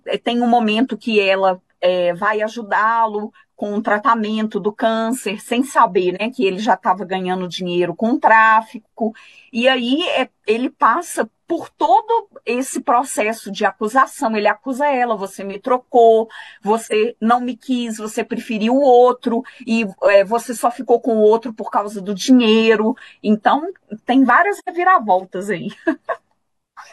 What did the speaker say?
eh, tem um momento que ela eh, vai ajudá-lo com o tratamento do câncer, sem saber, né, que ele já estava ganhando dinheiro com o tráfico. E aí é, ele passa por todo esse processo de acusação. Ele acusa ela: você me trocou, você não me quis, você preferiu o outro, e é, você só ficou com o outro por causa do dinheiro. Então, tem várias reviravoltas aí.